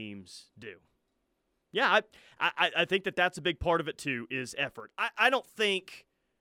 teams do. Yeah, I, I, I think that that's a big part of it too is effort. I, I don't think